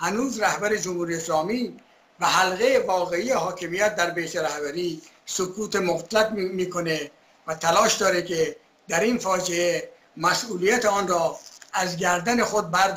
هنوز رهبر جمهوری اسلامی و حلقه واقعی حاکمیت در بیت رهبری سکوت مطلق میکنه و تلاش داره که در این فاجعه مسئولیت آن را از گردن خود